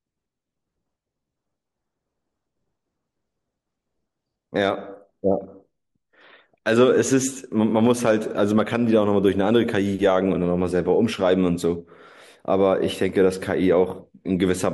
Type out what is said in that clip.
ja, ja. Also es ist, man, man muss halt, also man kann die auch nochmal durch eine andere KI jagen und dann nochmal selber umschreiben und so. Aber ich denke, dass KI auch in gewisser